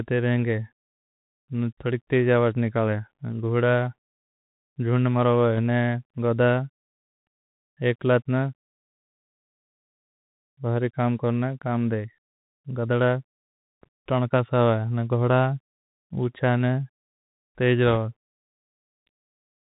चेते रहेंगे न तोड़िकते जावज निकले। जुंड मरोगे न गधा एकलात न बाहरी काम करने काम दे। तोड़ाक न तौनकादरो। उच्छा न तेज रोगे।